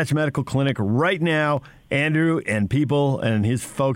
Medical Clinic right now. Andrew and people and his folks